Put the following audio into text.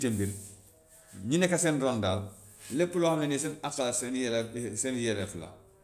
mbir, ñi nekka seen ground daal lépp loo xam ne nii seen àq la seen yellee seen yelleef la,